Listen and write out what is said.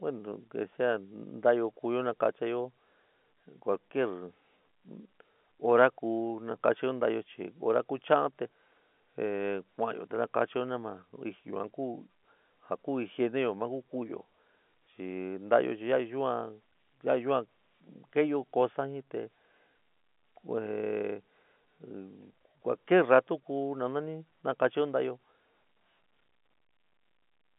Bueno que sea ntaáyo kuyo nakachayó cualquier hora kuú nakachayoó ntaáyo chi hora ku cha'an te kua'anyo te nakachayó nama yuan ku ja ku higieneo ma ku ku'uyo chi nta'ayo chi yaá yuán yaá yuán keéyo cosa jɨn te kue cualquier ratu ku nananɨ nakachayó ntaáyo.